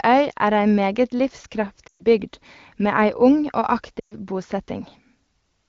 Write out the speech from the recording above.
er ei meget livskraftig bygd med ei ung og aktiv bosetting.